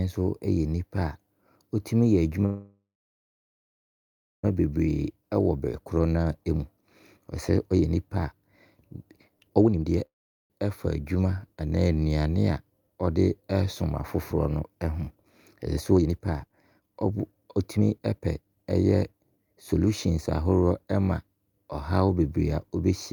nso nyɛ nipa a ɔtumi yɛ adwuma bebree wɔ berɛ boro no a mu. Ɛsɛ sɛ ɔyɛ nipa a ɔwɔ nimdeɛ fa adwuma anaa nnuane a ɔde ɛsom afoforɔ no ho. Ɛsɛ sɛ ɔyɛ nipa a ɔtumi pɛ ɛyɛ solutions ahoroɔ ɛma ɔhaw bebree a ɔbɛhyia